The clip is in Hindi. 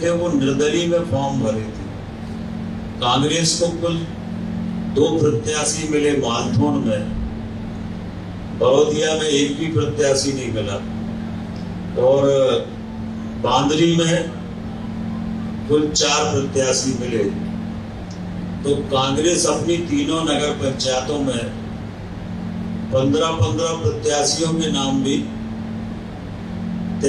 थे वो निर्दलीय में फॉर्म भरे थे कांग्रेस को कुल दो प्रत्याशी मिले मालथोन में बड़ोदिया में एक भी प्रत्याशी नहीं मिला और बांदरी में कुल चार प्रत्याशी मिले तो कांग्रेस अपनी तीनों नगर पंचायतों में पंद्रह पंद्रह प्रत्याशियों के नाम भी